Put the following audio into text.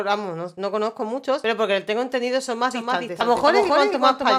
vamos, no, conozco muchos, pero porque tengo entendido son más distantes. A lo mejor es que cuanto más para